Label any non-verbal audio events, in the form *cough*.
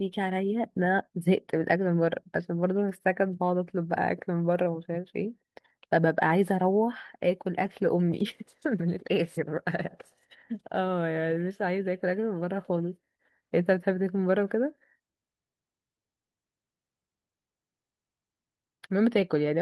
بيجي عليا ان انا زهقت من الاكل من بره عشان برضو في السكن بقعد اطلب بقى اكل من بره ومش عارف ايه فببقى عايزه اروح اكل اكل امي *laughs* من الاخر بقى اه يعني مش عايزه اكل اكل من بره خالص انت بتحب تاكل من بره وكده المهم تاكل يعني